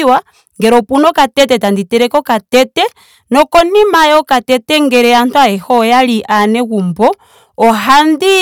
ngele opena okatete tandi teleke okatete. Nokonima yokatete ngele aantu ayehe oyali aanegumbo. ohandi